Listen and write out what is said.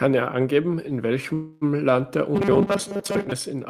Kann er angeben, in welchem Land der Union das Erzeugnis in